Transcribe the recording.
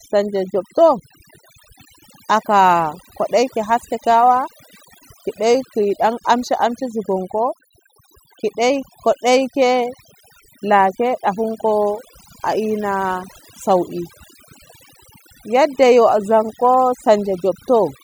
sanja jobto aka koɗaiki haska kawa ki dai ki ɗan amshi amshi zugonko ki daiko dai lake ɗafunko a ina sauki yadda yo yau ko sanja jobto